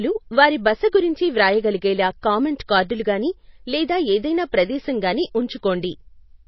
వారి బస గురించి వ్రాయగలిగేలా కామెంట్ కార్డులు గానీ లేదా ఏదైనా ప్రదేశం గానీ ఉంచుకోండి.